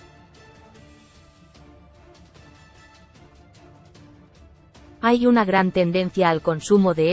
Hay una gran tendencia al consumo de